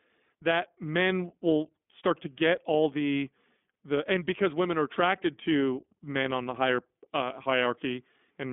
That men will start to get all the the and because women are attracted to men on the higher uh, hierarchy and